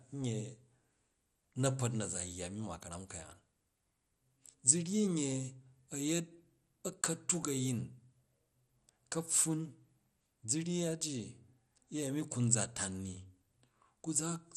nye na̱kpat na̱ zo yya ni ma ka̱ram ka̱yaan zu zyyi nye a̱ yet a̱ka̱tuk a̱yin ka̱pffun za ryyi yya ji uyemi kun za tan mi ku za